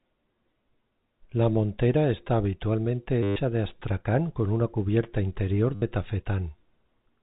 La montera está habitualmente hecha de astracán con una cubierta interior de tafetán.